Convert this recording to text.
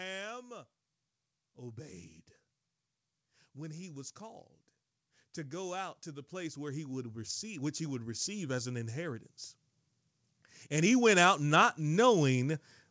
obeyed when he was called to go out to the place where he would receive, which he would receive as an inheritance. And he went out not knowing